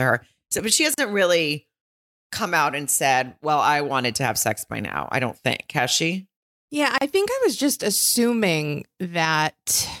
her. So, but she hasn't really come out and said, well, I wanted to have sex by now. I don't think. Has she? Yeah. I think I was just assuming that